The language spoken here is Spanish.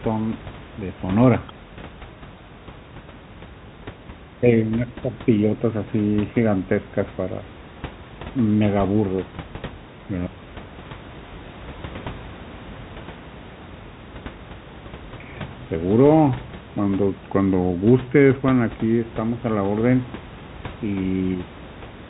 son de Sonora. Eh, unas tortillotas así gigantescas para megaburros, ¿verdad? Seguro, cuando, cuando gustes, Juan, aquí estamos a la orden